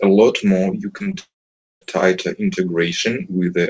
a lot more you can do tighter integration with the